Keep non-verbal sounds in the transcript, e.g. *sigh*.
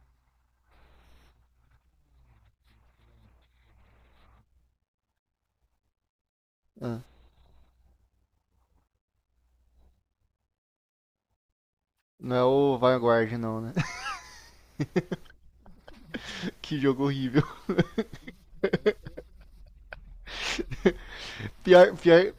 ah. Não é o Vanguard, não, né? *laughs* Que jogo horrível. Pior, pior,